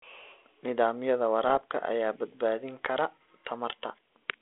Nidaamyada waraabka ayaa badbaadin kara tamarta.